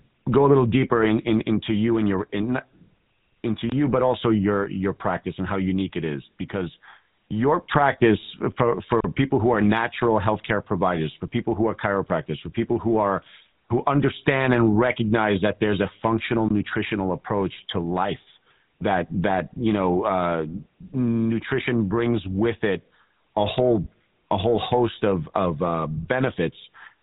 go a little deeper in, in into you and your in, into you, but also your your practice and how unique it is because your practice for, for people who are natural healthcare providers, for people who are chiropractors, for people who are who understand and recognize that there's a functional nutritional approach to life that that you know uh, nutrition brings with it a whole a whole host of of uh, benefits,